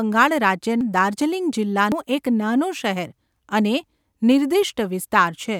બંગાળ રાજ્યના દાર્જિલિંગ જિલ્લાનું એક નાનું શહેર અને નિર્દિષ્ટ વિસ્તાર છે.